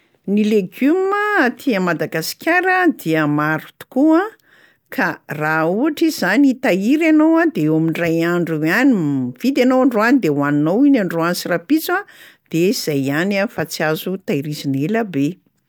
Ny legioma aty Madagasikara dia maro tokoa ka raha ohatra izy zany ka hitahiry ianao a de eo amin'ndray andro eo ihany, m- mividy ianao androany de hohaninao iny androany sy rapitso a de zay ihany a fa tsy azo tahirizina elabe.